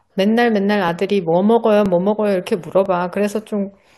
맨날 맨날 아들이 뭐 먹어요, 뭐 먹어요, 이렇게 물어봐. 그래서 좀